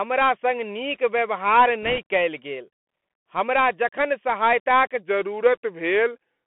हमरा सङ्ग नीक व्यवहार नहि कयल गेल, हमरा जखन सहायताक जरूरत भेल तँ